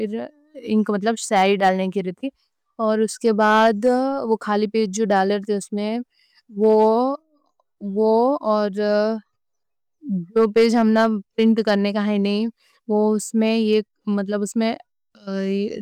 پھر انک مطلب سیاہی ڈالنے کو ہوتی۔ اور اس کے بعد وہ خالی پیج ڈالنے کو ہوتی، اس میں وہ وہ اور دو پیج ہمنا پرنٹ کرنے کا ہے نی۔ اس میں ٹھیک